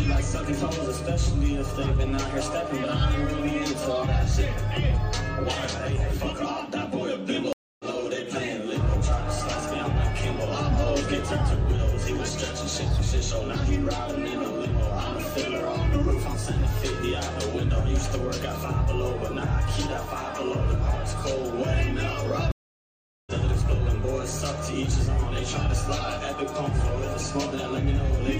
like sucking toes, especially if they've been out here stepping, but I ain't really into all that shit. Why they fuck off? That boy a bimbo, low, they playing limbo. Trying to slice me, I'm like Kimbo. I'm hoes, get turned to widows. He was stretching shit, shit so nice. The work got five below, but now I keep that five below. The heart's cold, what ain't no Robert fragile, dead, exploding. Boys suck to each his own. They try to slide, epic pump flow. If it's smoking, then let me know. They